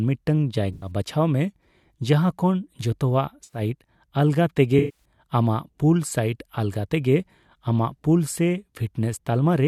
ᱢᱤᱫᱴᱟᱝ ᱡᱟᱭᱜᱟ ᱵᱟᱪᱷᱟᱣ ᱢᱮ ᱡᱟᱦᱟᱸ ᱠᱷᱚᱱ ᱡᱷᱚᱛᱚᱣᱟᱜ ᱥᱟᱭᱤᱴ ᱟᱞᱜᱟ ᱛᱮᱜᱮ ᱟᱢᱟᱜ ᱯᱩᱞ ᱥᱟᱭᱤᱴ ᱟᱞᱜᱟ ᱛᱮᱜᱮ ᱟᱢᱟᱜ ᱯᱩᱞ ᱥᱮ ᱯᱷᱤᱴᱱᱮᱥ ᱛᱟᱞᱢᱟ ᱨᱮ